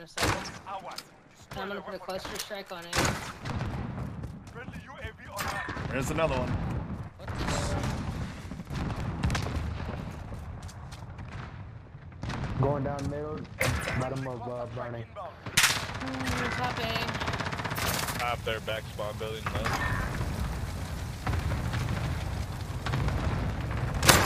a second. I'm gonna put a cluster strike on it. There's another one. Going down middle, bottom of uh, burning. Mm, top A. Top there, back spawn building left.